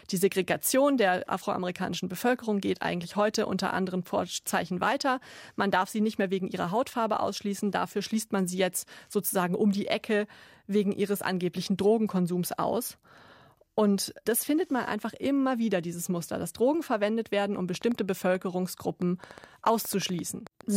die Segregation der afroamerikanischen Bevölkerung geht eigentlich heute unter anderen Vorzeichen weiter. Man darf sie nicht mehr wegen ihrer Hautfarbe ausschließen. Dafür schließt man sie jetzt sozusagen um die Ecke wegen ihres angeblichen Drogenkonsums aus. Und das findet man einfach immer wieder, dieses Muster, dass Drogen verwendet werden, um bestimmte Bevölkerungsgruppen auszuschließen.